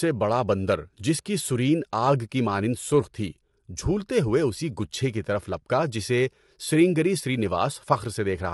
سے بڑا بندر، جس کی سرین آگ کی مانند سرخ تھی، جھولتے ہوئے اسی گچھے کی طرف لپکا جسے سرنگیری سرینیواس فخر سے دیکھ رہا